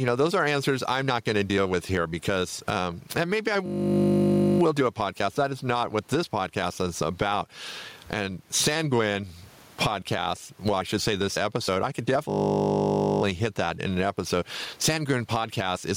know, those are answers I'm not going to deal with here because, um, and maybe I will do a podcast. That is not what this podcast is about. And Sanguine podcast, well, I should say this episode, I could definitely hit that in an episode. Sanguine podcast is